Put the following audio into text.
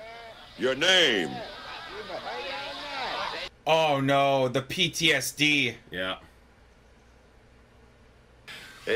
Your name. Oh no, the PTSD. Yeah. Hey,